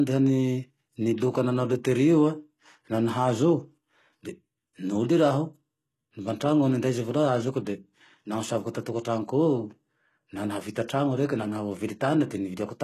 nadeha niloka nanao lôtery io e, laha nahazo eo le noly raha, avy antrano aho ninday ze vola azoko, de nanasoavako ty tokatranoko eo, naha nahavita trano reke, naha vily tane, niviliako